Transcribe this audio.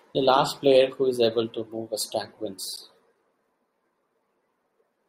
The last player who is able to move a stack wins.